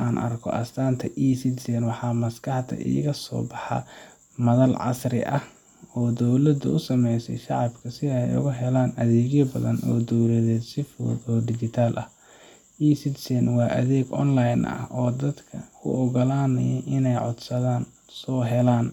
aan arko astaanta eCitizen, waxa maskaxda iiga soo baxa madal casri ah oo dowladdu u sameysay shacabka si ay uga helaan adeegyo badan oo dowladeed si fudud oo dhijitaal ah. eCitizen waa adeeg online ah oo dadka u oggolaanaya inay codsadaan, soo helaan,